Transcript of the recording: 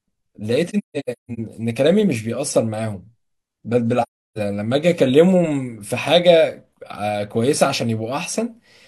لقيت ان ان إن كلامي مش بيأثر معاهم بل بالعكس ل- لما اجي اكلمهم في حاجه آه، كويسه عشان يبقوا احسن